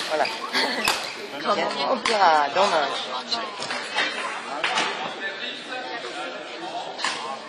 Voilà. Hop là, ah, dommage.